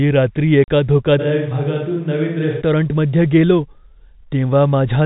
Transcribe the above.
मी रात्री एका धोकादायक भागातून नवीन रेस्टॉरंटमध्ये गेलो तेव्हा माझ्यात